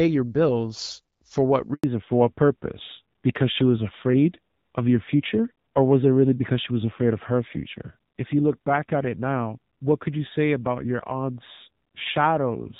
your bills for what reason, for what purpose? Because she was afraid of your future? Or was it really because she was afraid of her future? if you look back at it now, what could you say about your aunt's shadows